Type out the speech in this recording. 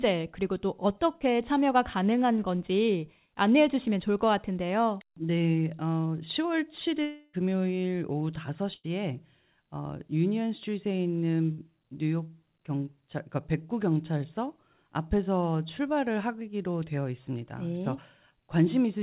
언제 그리고 또 어떻게 참여가 가능한 건지 안내해 주시면 좋을 것 같은데요. 네, 어, 10월 7일 금요일 오후 5시에 어, 유니언 스트리트에 있는 뉴욕 경찰, 그러니까 백구 경찰서 앞에서 출발을 하기로 되어 있습니다. 네. 그래서 관심